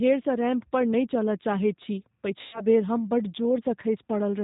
फेरसँ रैंप पर नहि चलय चाहैत छी। पछिला बेर हम बड़ जोरसँ खसि पड़ल